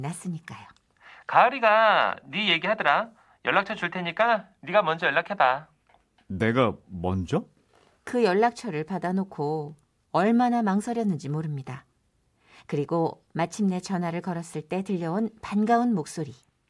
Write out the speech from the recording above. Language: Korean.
났으니까요. 가을이가 네 얘기하더라. 연락처 줄 테니까 네가 먼저 연락해봐. 내가 먼저? 그 연락처를 받아놓고 얼마나 망설였는지 모릅니다. 그리고 마침내 전화를 걸었을 때 들려온 반가운 목소리.